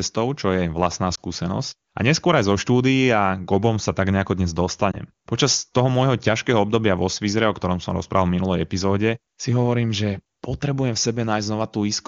cestou, čo je vlastná skúsenosť. A neskôr aj zo štúdií a gobom sa tak nejako dnes dostanem. Počas toho môjho ťažkého obdobia vo Svizre, o ktorom som rozprával v minulej epizóde, si hovorím, že potrebujem v sebe nájsť znova tú iskru,